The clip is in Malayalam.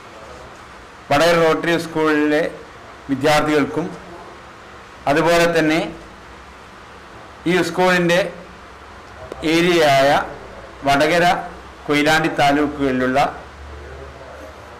റോട്ടറി സ്കൂളിലെ വിദ്യാർത്ഥികൾക്കും അതുപോലെ തന്നെ ഈ സ്കൂളിൻ്റെ ഏരിയയായ വടകര കൊയിലാണ്ടി താലൂക്കുകളിലുള്ള